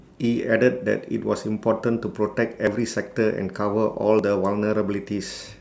he added that IT was important to protect every sector and cover all the vulnerabilities